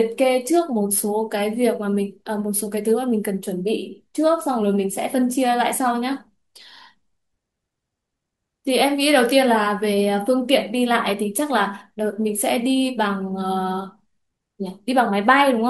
kê trước một số cái việc mà mình, à, một số cái thứ mà mình cần chuẩn bị trước xong rồi mình sẽ phân chia lại sau nhé. Thì em nghĩ đầu tiên là về à, phương tiện đi lại thì chắc là đợt mình sẽ đi bằng ờ, nhỉ? đi bằng máy bay đúng